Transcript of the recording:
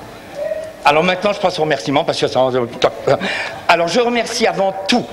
Alors maintenant, je passe au remerciement parce que ça. Alors je remercie avant tout,